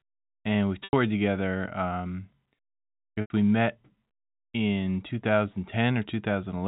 and we toured together. Um, I we met in 2010 or 2011.